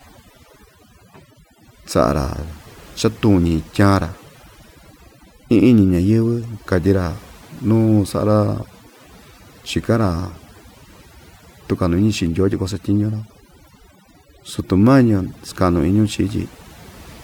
sa'a‑ra chatuñi tyaan‑ra iñiñi ñayɨ́vɨ katyi‑ra nuu sa'a‑ra chikan‑ra tuka'nu iñi chii ndyoo tyi kuasatyiñu‑ra sutumañio ska'nu iñu chií tyi